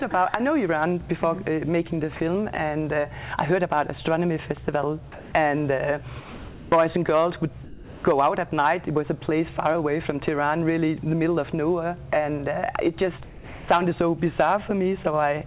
about, I know Iran before mm-hmm. uh, making the film, and uh, I heard about astronomy festival, and uh, boys and girls would go out at night. It was a place far away from Tehran, really in the middle of nowhere, and uh, it just sounded so bizarre for me, so I,